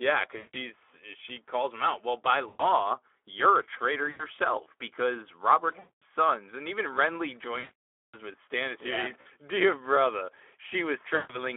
Yeah, because she's she calls him out. Well, by law, you're a traitor yourself because Robert sons, and even Renly joins with Stannis. Yeah. He's, dear brother, she was traveling